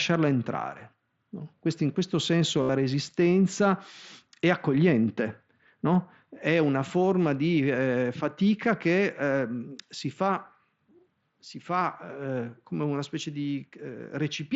lasciarla entrare. No? Questo, in questo senso la resistenza è accogliente, no? è una forma di eh, fatica che eh, si fa, si fa eh, come una specie di eh, recipiente,